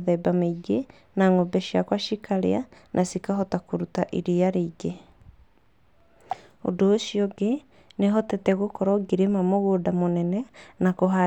mĩthemba mĩingĩ na ng'ombe ciakwa cikarĩa na cikahota kũruta iria rĩingĩ. Ũndũ ũcio ũngĩ, nĩ hotete gũkorwo ngĩrĩma mũgũnda mũnene na kũhanda